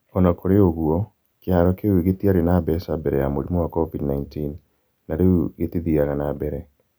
O na kũrĩ ũguo, kĩharo kĩu gĩtiarĩ na mbeca mbere ya mũrimũ wa COVID-19 na rĩu gĩtithiaga na mbere.